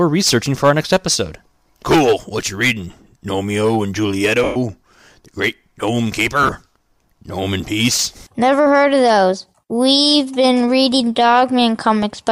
We're researching for our next episode. Cool. What you reading? Romeo and Julietto? The Great Dome Caper? Gnome in Peace? Never heard of those. We've been reading Dogman comics by